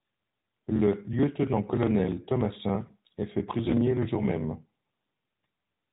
Le lieutenant-colonel Thomassin est fait prisonnier le jour même.